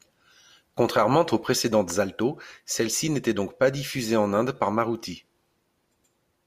Contrairement aux précédentes Alto, celle-ci n'était donc pas diffusée en Inde par Maruti.